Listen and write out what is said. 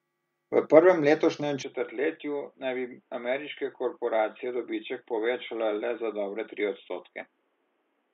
V prvem letošnjem četrtletju naj bi ameriške korporacije dobiček povečale le za dobre tri odstotke.